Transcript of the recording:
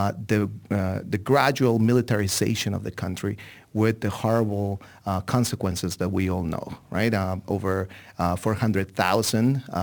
the, uh, the gradual militarization of the country with the horrible uh, consequences that we all know, right? Uh, over uh, 400,000